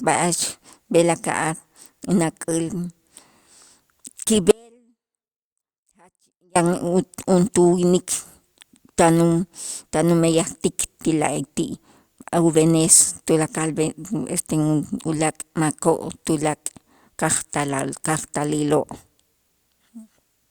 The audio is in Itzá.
b'a'ax b'el aka'aj unak'äl, kib'el yan u- juntuu winik tan u tan umeyajtik ti la'ayti' ub'enes tulakal b'e esten ulaak' makoo' tulaak' kajtalal kajtaliloo'.